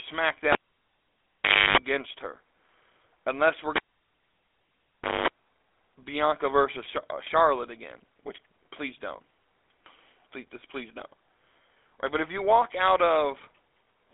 SmackDown against her, unless we're Bianca versus uh, Charlotte again, which please don't. Please, this please don't. Right, but if you walk out of